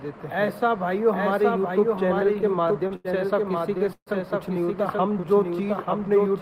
देते हैं ऐसा भाइयों हमारे यूट्यूब चैनल के माध्यम से ऐसा किसी के संग कुछ नहीं होता हम जो चीज़ अपने यूट्यूब